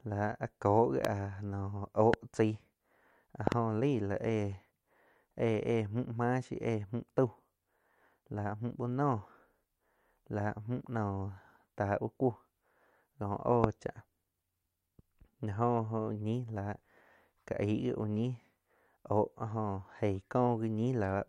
la áh cóh gi áh noh óh chaig áh joh laig la éh, éh-éh mju máh shiu éh mju tau la mju úh noh la mju noh tá úh kúh kóh óh cháh la oh jó ñih la aig jíh úh ñih oh áh jóh eig kó ji ñíh la báh